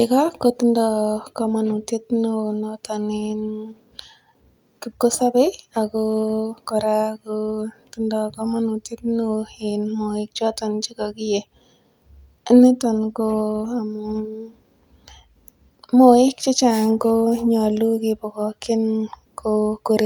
Cheko kotindoi komonutiet neo noton en kipkosopei ako kora kotindoi komonutiet neo eng moek choton chekakiiyei niton ko amun moek che chang ko nyolu kebokokchin